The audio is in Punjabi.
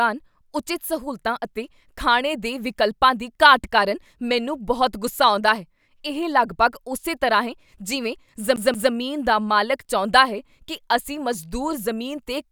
ਉਚਿਤ ਸਹੂਲਤਾਂ ਅਤੇ ਖਾਣੇ ਦੇ ਵਿਕਲਪਾਂ ਦੀ ਘਾਟ ਕਾਰਨ ਮੈਨੂੰ ਬਹੁਤ ਗੁੱਸਾ ਆਉਂਦਾ ਹੈ। ਇਹ ਲਗਭਗ ਉਸੇ ਤਰ੍ਹਾਂ ਹੈ ਜਿਵੇਂ ਜ਼ਮੀਨ ਦਾ ਮਾਲਕ ਚਾਹੁੰਦਾ ਹੈ ਕੀ ਅਸੀਂ ਮਜ਼ਦੂਰ ਜ਼ਮੀਨ 'ਤੇ